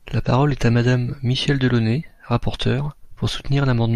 La parole est à Madame Michèle Delaunay, rapporteure, pour soutenir l’amendement